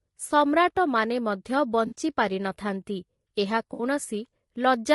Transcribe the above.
ସମ୍ରାଟମାନେ ମଧ୍ୟ ବଞ୍ଚି ପାରିନଥାନ୍ତି, ଏହା କୌଣସି ଲଜ୍ଜାର